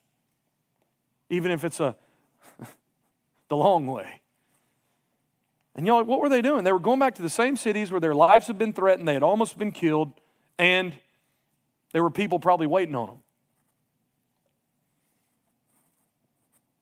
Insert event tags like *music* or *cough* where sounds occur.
Even if it's a *laughs* the long way. And you all what were they doing? They were going back to the same cities where their lives had been threatened, they had almost been killed, and there were people probably waiting on them.